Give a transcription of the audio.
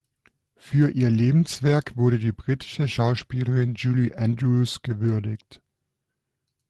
Für ihr Lebenswerk wurde die britische Schauspielerin Julie Andrews gewürdigt.